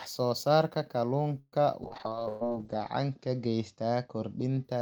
Wax-soo-saarka kalluunka waxa uu gacan ka geystaa kordhinta